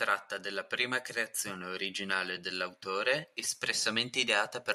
tratta della prima creazione originale dell'autore espressamente ideata per